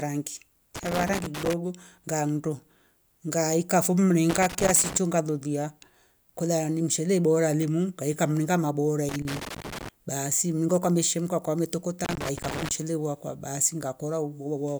rangi chava rangi kidoko ngamdo, ngaika fo mringa kiasi cho ngalolia kola ni mshele bora nimu kaeka mninga mabora iwi, basi mno kameshemka kametokota ngaika vum mshele wakwa basi ngakora ubwabwa